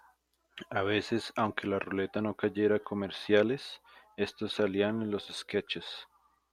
A veces aunque la ruleta no cayera comerciales, estos salían en los sketches.